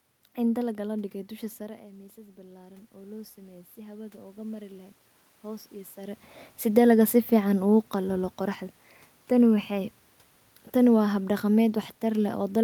in dalaga ladhige Dusha sare ee misas bilaaran oo loo sameeye si hawada oga mari leheyd hos iyo sare si dalaga si fican ogu qalalo qoraxda, tan waa hab dhaqameed wax tar leh oo